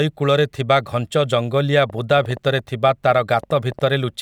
ନଈକୂଳରେ ଥିବା ଘଂଚ ଜଙ୍ଗଲିଆ ବୁଦା ଭିତରେ ଥିବା ତା'ର ଗାତ ଭିତରେ